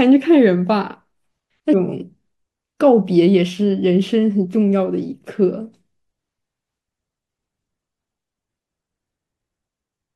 就看人吧。但种告别也是人生很重要的一刻，